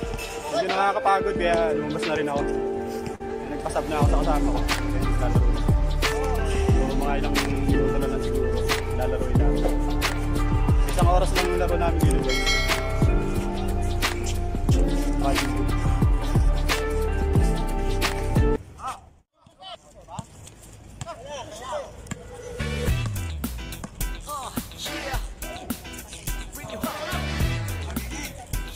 medyo nakakapagod kaya lumabas na rin ako nagpasab na ako sa kasama ko so mga ilang minuto na lang siguro lalaroin namin isang oras lang laro namin yun guys Thank you.